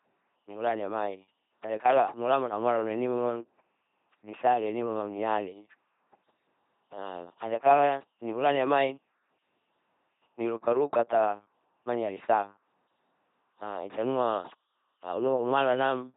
nihulani amai adakala mulaman aumala ulanima nimanisale nimanam niali adakala nihulani amai nirukarukata maialisa hitanuma aunuma numalanam